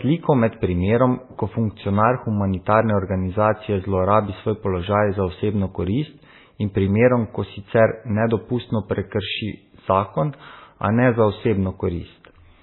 razliko med primerom, ko funkcionar humanitarne organizacije zlorabi svoj položaj za osebno korist, in primerom, ko sicer nedopustno prekrši zakon, a ne za osebno korist.